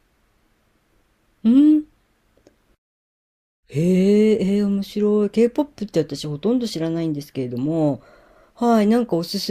うん。へえ、えー面白い。K-POP って私ほとんど知らないんですけれども、はい、なんかおすす